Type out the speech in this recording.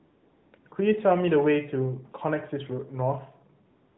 could you tell me the way to Connexis Road North